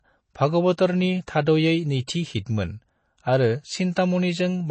भागवतरनि थाद'यै नैथि हिटमोन आरो चिन्तामणिजों